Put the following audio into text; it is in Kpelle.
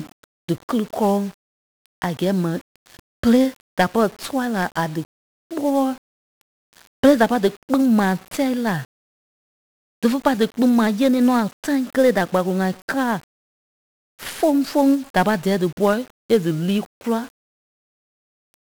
díkili kɔ́lɔŋ a gɛɛ mɛni bérei da pɔri tua la a dikpɔɔi. Pere da pâi díkpîŋ mai tɛ̂ la. Dífe pâi díkpîŋ mai yenii nɔ́ a time kelee da kpàkolo ŋai kaa foŋ-foŋ da pai dɛɛ dípɔ è dílîi kula